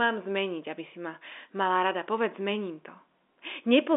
mám zmeniť, aby si ma mala rada, povedz, zmením to.